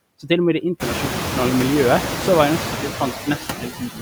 Så til og med i det internasjonale miljøet så var jeg nødt å snakke fransk nesten hele tiden.